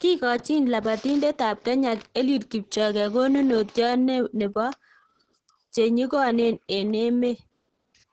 Kigochin labatindetab Kenya Eliud Kipchoge konunotiot nebo nebo che nyigonen en emet